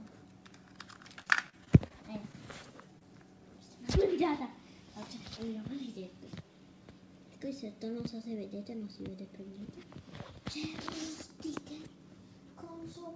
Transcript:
eh sono guidata oggi non si vede qui sotto non so se vedete non si vede più niente c'è uno sticker con sopra